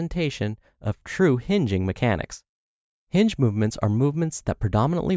representation of true hinging mechanics. Hinge movements are movements that predominantly